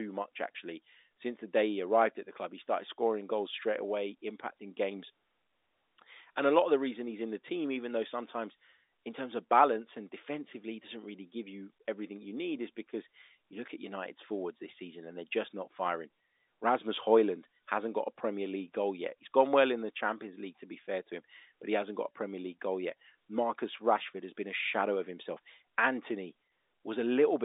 too much, actually, since the day he arrived at the club. He started scoring goals straight away, impacting games. And a lot of the reason he's in the team, even though sometimes in terms of balance and defensively doesn't really give you everything you need, is because you look at United's forwards this season and they're just not firing. Rasmus Højlund hasn't got a Premier League goal yet. He's gone well in the Champions League, to be fair to him, but he hasn't got a Premier League goal yet. Marcus Rashford has been a shadow of himself. Antony was a little